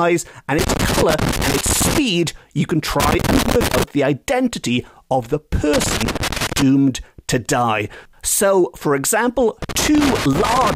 and its colour and its speed, you can try and work out the identity of the person doomed to die. So, for example, two large